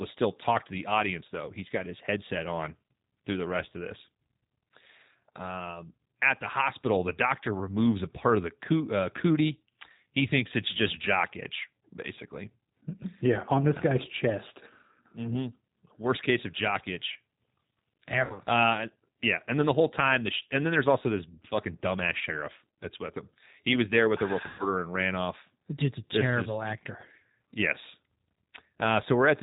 to still talk to the audience, though. He's got his headset on through the rest of this. Um, at the hospital, the doctor removes a part of the coo- uh, cootie. He thinks it's just jock itch, basically. Yeah, on this guy's uh, chest. Mm-hmm. Worst case of jock itch ever. Uh, yeah, and then the whole time, the sh- and then there's also this fucking dumbass sheriff that's with him. He was there with a reporter and ran off. The dude's a this terrible is- actor. Yes. Uh, so we're at the